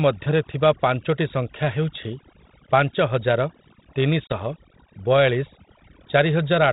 ମଧ୍ୟରେ ଥିବା ପାଞ୍ଚୋଟି ସଂଖ୍ୟା ହେଉଛି ପାଞ୍ଚହଜାର, ତିନିଶହ, ବୟାଳିଶ, ଚାରିହଜାର